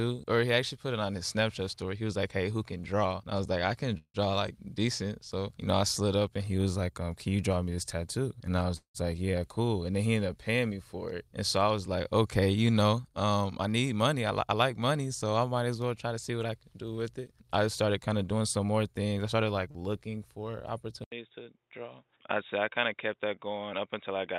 or he actually put it on his Snapchat story. He was like, "Hey, who can draw?" And I was like, "I can draw like decent." So you know, I slid up and he was like, um, "Can you draw me this tattoo?" And I was like, "Yeah, cool." And then he ended up paying me for it, and so I was like, "Okay, you know, um, I need money. I, li- I like money, so." so I might as well try to see what I can do with it. I just started kind of doing some more things. I started like looking for opportunities to draw. I'd say I kind of kept that going up until I got to